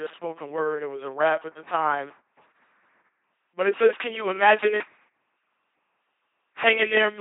a spoken word. It was a rap at the time. But it says, Can you imagine it? Hanging there,